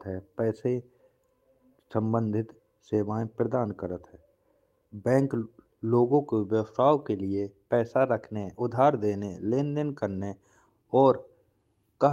है पैसे संबंधित सेवाएँ प्रदान करत है। बैंक लोगो के व्यवसाय के लिए पैसे रखने, उधार देने, लेनदेन करने और